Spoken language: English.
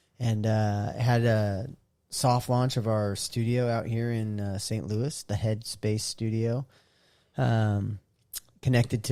and uh, had a soft launch of our studio out here in uh, St. Louis, the Headspace Studio. Um, connected